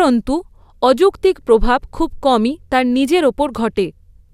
ওপরন্তু, অযৌক্তিক প্রভাব খুব কমই তার নিজের ওপর ঘটে।